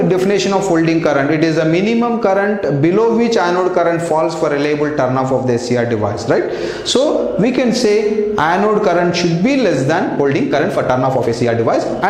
definition of holding current it is a minimum current below which anode current falls for reliable turn off of the SCR device right so we can say anode current should be less than holding current for turn off of SCR device